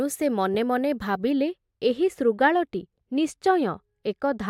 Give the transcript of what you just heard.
ସେ ମନେ ମନେ ଭାବିଲେ, ଏହି ଶୃଗାଳଟି, ନିଶ୍ଚୟଁ ଏକ